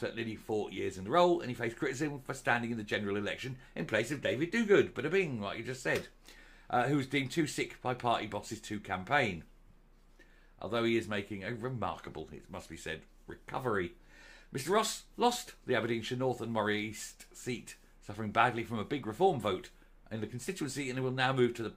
nearly four years in the role, and he faced criticism for standing in the general election in place of David Duguid, but a like you just said, uh, who was deemed too sick by party bosses to campaign. Although he is making a remarkable, it must be said, recovery. Mr Ross lost the Aberdeenshire North and Moray East seat, suffering badly from a big reform vote in the constituency, and will now move to the